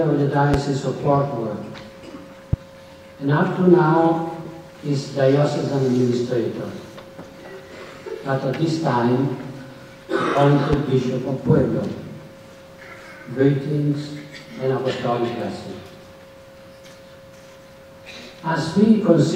of the Diocese of Fort Worth, and up to now is diocesan administrator. But at this time, appointed Bishop of Pueblo. Greetings and apostolic blessing. As we